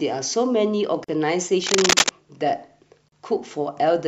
there are so many organisations that cook for